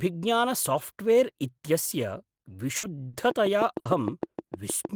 ध्वन्यभिज्ञानसाफ़्ट्वेर् इत्यस्य विशुद्धतया अहं विस्मितः